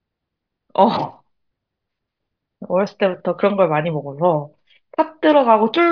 어 어렸을 때부터 그런 걸 많이 먹어서 팥 들어가고